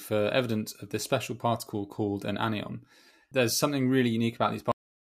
for evidence of this special particle called an anyon. There's something really unique about these